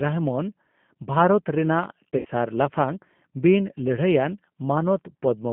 ᱨᱚᱦᱚᱢᱟᱱ ᱵᱷᱟᱨᱚᱛ ᱨᱮᱱᱟᱜ ᱛᱮᱥᱟᱨ ᱞᱟᱯᱷᱟᱝ ᱵᱤᱱᱼᱞᱟᱹᱲᱦᱟᱹᱭᱟᱱ ᱢᱟᱱᱚᱛ